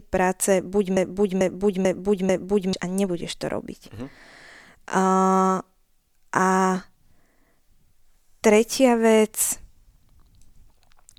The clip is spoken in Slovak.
práce buď a nebudeš to robiť. Uh-huh. Uh, a tretia vec,